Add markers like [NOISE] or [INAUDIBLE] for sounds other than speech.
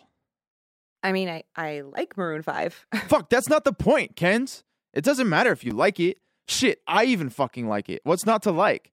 I mean, I, I like Maroon 5. [LAUGHS] Fuck, that's not the point, Kens. It doesn't matter if you like it. Shit, I even fucking like it. What's not to like?